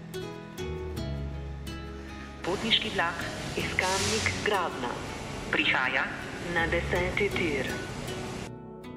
potniški vlak Iskarnik Gravna. Prihaja na deseti tir.